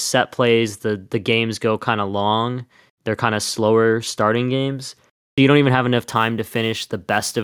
set plays, the the games go kind of long. They're kind of slower starting games. So you don't even have enough time to finish the best of